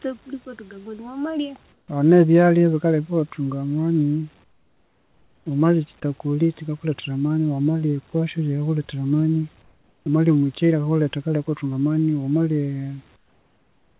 ahane ebyalya ebikaleka iwathunga amani, wamalya ekyithakuli kyikakulethera amani, wamalya e posho yikakulethera amani wamalya omukyeri akakulethera akaleka iwathunga amani, wamalya